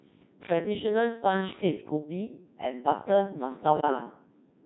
traditional sponge cake kopi and Butter Masala